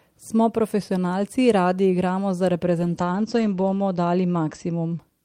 Smo profesionalci, radi igramo za reprezentanco in bomo dali maksimum.